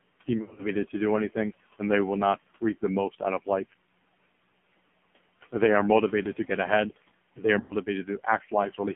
demotivated to do anything, then they will not reap the most out of life. they are motivated to get ahead. They are motivated to actualize their